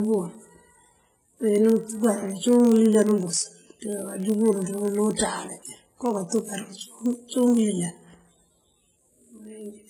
ajúngul këëwin untúkárël. nciwun ulilan ubus. Ajúngëwël ní unţáali oko kantukarël unciwun ulilan.